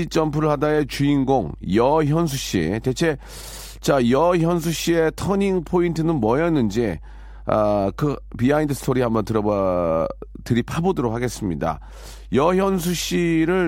점프를 하다의 주인공 여현수 씨 대체 자 여현수 씨의 터닝 포인트는 뭐였는지 아, 그 비하인드 스토리 한번 들어봐 드리 파보도록 하겠습니다. 여현수 씨를